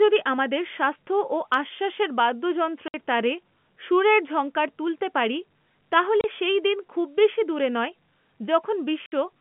যদি আমাদের স্বাস্থ্য ও আশ্বাসের বাদ্যযন্ত্রের তারে সুরের ঝঙ্কার তুলতে পারি, তাহলে সেইদিন খুব বেশি দূরে নয় যখন বিশ্ব